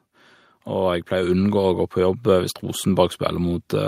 Og jeg pleier unngå å gå på jobb hvis Rosenborg spiller mot